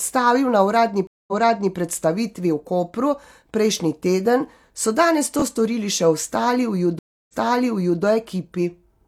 predstavil na uradni predstavitvi v Kopru prejšnji teden, so danes to storili še ostali v judo ekipi.